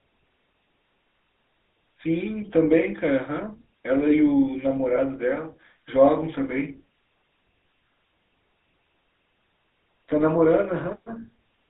Sim, também, cara. aham. Ela e o namorado dela jogam também. Tá namorando, aham.